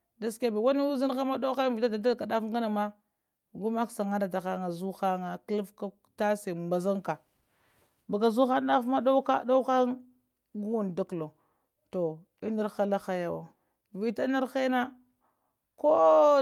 da sha kebe wani uziniha ma danhanga ma gumak sanganata hang zuwohanga kaltka tashe mbaz abka baga zuwu hanga daff ma dowka dowohanga gu unɗu da kallowo enna raha lahayawo vita enarahena koh